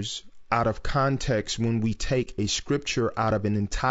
out of context when we take a scripture out of an entire